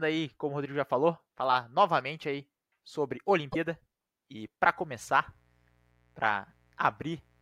aí, como o Rodrigo já falou, falar novamente aí sobre Olimpíada. E para começar, para abrir